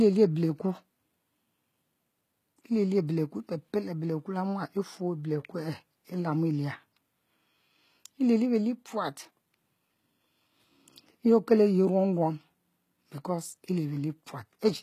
e;lie lie abe le ku e;pepe abeleku le mual efu abeleku e e ;lie e lie belie puat yi okelo ayi ruom ruom because e;lie belie puat ey